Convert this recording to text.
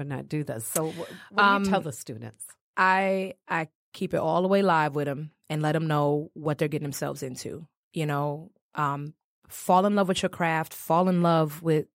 and not do this. So wh- what do you um, tell the students? I I keep it all the way live with them and let them know what they're getting themselves into. You know, um, fall in love with your craft, fall in love with